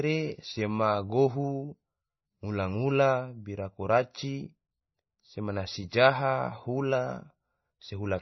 re, sema gohu, ngula-ngula, bira kuraci, sema nasi jaha, hula, se hula